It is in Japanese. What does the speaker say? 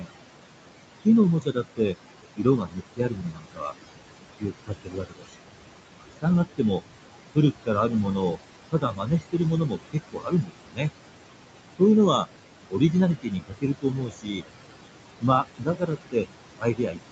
木のおもちゃだって色が塗ってあるものなんかは石油使ってるわけだしたくさんあっても古くからあるものをただ真似してるものも結構あるんですよねそういうのはオリジナリティに欠けると思うしまあだからってアイデアいっぱいなら